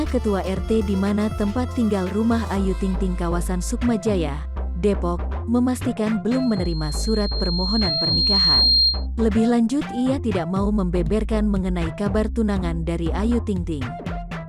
Ketua RT di mana tempat tinggal rumah Ayu Ting Ting kawasan Sukmajaya, Depok, memastikan belum menerima surat permohonan pernikahan. Lebih lanjut ia tidak mau membeberkan mengenai kabar tunangan dari Ayu Ting Ting.